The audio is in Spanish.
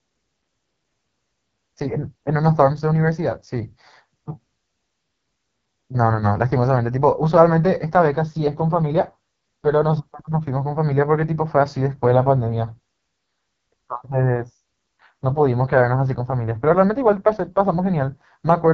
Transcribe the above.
sí, en, en unos dorms de universidad, sí. No, no, no, lastimosamente, tipo, usualmente esta beca sí es con familia, pero nosotros no nos fuimos con familia porque tipo fue así después de la pandemia. Entonces, no pudimos quedarnos así con familias, pero realmente igual pas- pasamos genial. Me acuerdo